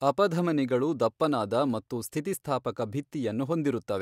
ಅಪಧಮನಿಗಳು ದಪ್ಪನಾದ ಮತ್ತು ಸ್ಥಿತಿಸ್ಥಾಪಕ ಭಿತ್ತಿಯನ್ನು ಹೊಂದಿರುತ್ತವೆ.